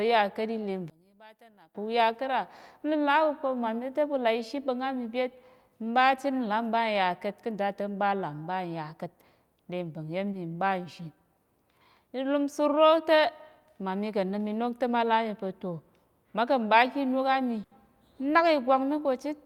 ya ka̱t í le nva̱ng í ɓa te, n là pa̱ u ya ka̱t rà? N la̱la á ɓu pa̱ mma mi te ɓu là ishi ɓa̱ng á mi byét, m ɓa chit n̂lám n ɓa n ya ka̱t, ká̱ nda ta̱ m ɓa làm n ɓa n ya ka̱t. N le nva̱ng ya̱m mi n ɓa nzhi ìlumsur ro te mma mi kà̱ nnəm inok te má là á mi pa̱, to mmá kà̱ mɓa ki inok á mi. N nak ìgwak mi kà̱ chit